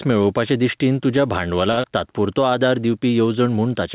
मेळोवपाचे दिश्टीन तुज्या भांडवलाक तात्पुरतो आदार दिवपी येवजण म्हूण